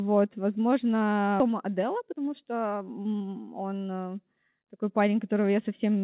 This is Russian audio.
вот, возможно, Тома Адела, потому что он э, такой парень, которого я совсем